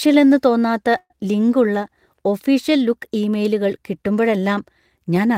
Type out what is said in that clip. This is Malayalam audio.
എന്ന് തോന്നാത്ത ലിങ്ക് ഉള്ള ഒഫീഷ്യൽ ലുക്ക് ഇമെയിലുകൾ കിട്ടുമ്പഴെല്ലാം ഞാൻ